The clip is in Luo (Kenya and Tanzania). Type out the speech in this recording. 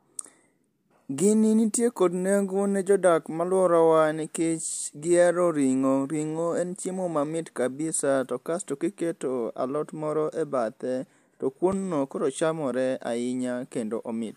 Gini nitie kod nengo ne jodak malworawa nikech gihero ring'o, ring'o en chiemo mamit kabisa to kasto kiketo alot moro e bathe to kuon no koro chamore ahinya kendo omit.